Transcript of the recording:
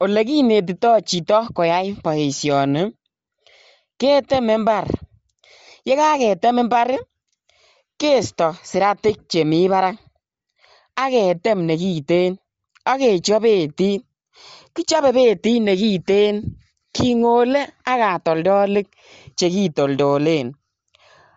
Ole kinetito chito koyai boisioni keteme imbar, ye kagetem imbar kesto siratik che mi barak ak ketem negiten ak kechop betit. Kichope betit negiten kingole ak katoldolik chegitoldolen